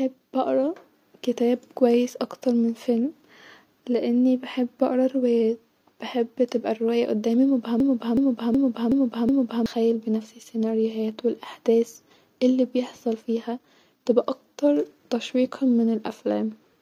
اقرا كتاب كويس اكتر من فلم-لاني بحب اقرا روايات-احب تبقي الروايه قدامي مبهمه اتخيل بنفسي سيناريوهات-احداث-الي بيحصل فيها-تبقي اكتر تشويقا من الافلام